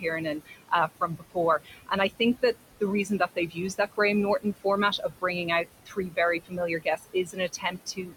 Tiernan uh, from before. And I think that the reason that they've used that Graham Norton format of bringing out three very familiar guests is an attempt to